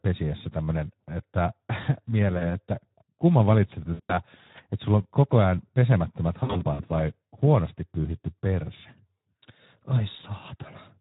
pesiessä tämmöinen että, mieleen, että kumman valitset, että, että sulla on koko ajan pesemättömät hampaat vai huonosti pyyhitty perse? Ai saatana.